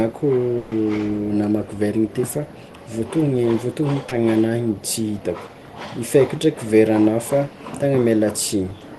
kinihako namaky vera igny teo, fa voato- voadognan'ny tagnagnà igny tsy hitako, ifaiky ndraiky verana fa tegna miala tsiny.